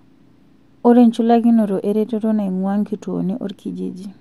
Etii enchulakinoto eretoto naing'uaa nkituoni olkijiji.